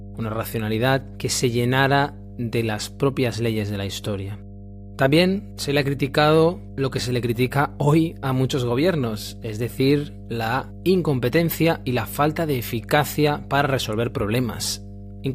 una racionalidad que se llenara de las propias leyes de la historia. También se le ha criticado lo que se le critica hoy a muchos gobiernos, es decir, la incompetencia y la falta de eficacia para resolver problemas,